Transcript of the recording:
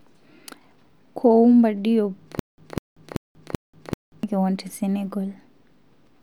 Coumba Diop emakewon te Senegal.